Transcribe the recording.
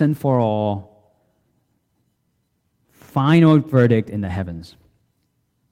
and for all, final verdict in the heavens.